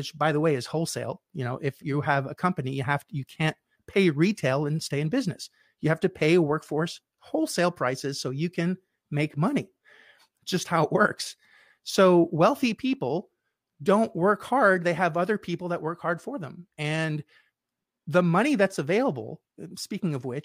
Which, by the way, is wholesale. You know, if you have a company, you have to, you can't pay retail and stay in business. You have to pay a workforce wholesale prices so you can make money. Just how it works. So wealthy people don't work hard; they have other people that work hard for them, and the money that's available. Speaking of which,